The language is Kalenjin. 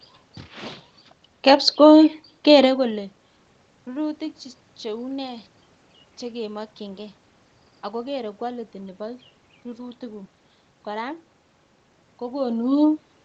KEBS ko kere kole rurutik cheu nee che kemokinge? Ago kere quality nebo rurutikuk kora ko konu